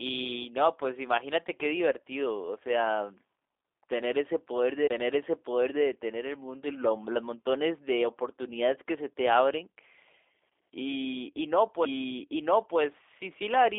y no, pues imagínate qué divertido, o sea, tener ese poder de detener el mundo y lo- los montones de oportunidades que se te abren. Y, y no, pues sí, sí la haría